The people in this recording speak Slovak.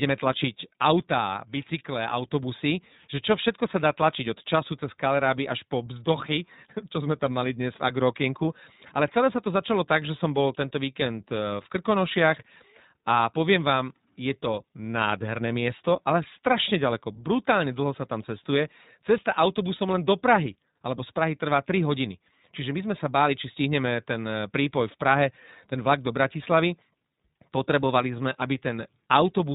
tlačiť autá, bicykle, autobusy, že čo všetko sa dá tlačiť od času cez kaleráby až po bzdochy, čo sme tam mali dnes v agrokienku. Ale celé sa to začalo tak, že som bol tento víkend e, v Krkonošiach a poviem vám, je to nádherné miesto, ale strašne ďaleko. Brutálne dlho sa tam cestuje. Cesta autobusom len do Prahy alebo z Prahy trvá 3 hodiny. Čiže my sme sa báli, či stihneme ten eh, prípoj v Prahe, ten vlak do Bratislavy. Potrebovali sme, aby ten autobus